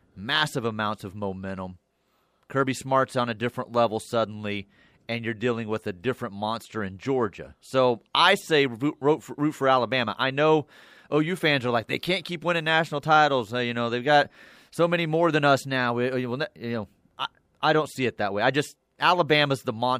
massive amounts of momentum. Kirby Smart's on a different level suddenly and you're dealing with a different monster in Georgia. So I say root for, root for Alabama. I know OU fans are like they can't keep winning national titles. Uh, you know they've got so many more than us now. Uh, you know I, I don't see it that way. I just Alabama's the monster